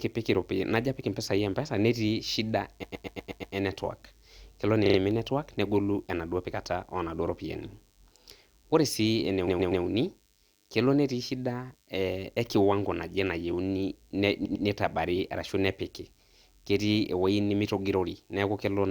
najo apik mpisai Mpesa netii shida e network, kelo neimin network negolu endauo pikata onaduo ropiyiani. Ore sii eneuni, kelo netii shida ekiwango naje nayieuni neitabari arashu nepiki, ketii ewueji nemeitogirori neeku kelo